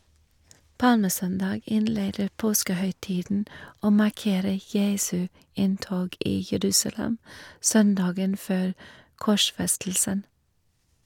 Palmesøndag innleder påskehøytiden og markerer Jesu inntog i Jerusalem søndagen før korsfestelsen.